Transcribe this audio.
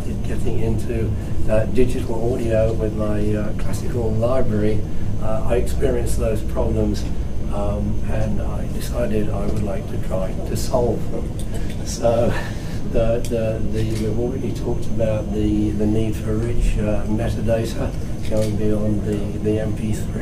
getting into uh, digital audio with my uh, classical library, uh, I experienced those problems um, and decided I would like to try to solve them. So the, the, the, we've already talked about the, the need for rich uh, metadata, going beyond the, the MP3